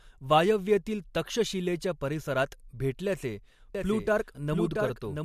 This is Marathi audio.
वायव्येतील तक्षशिलेच्या परिसरात भेटल्याचे प्लुटार्क नमूद करतो.